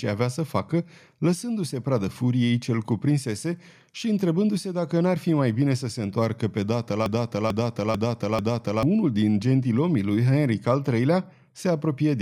ce avea să facă, lăsându-se pradă furiei cel cuprinsese și întrebându-se dacă n-ar fi mai bine să se întoarcă pe dată la unul din gentilomii lui Henric al III-lea se apropie de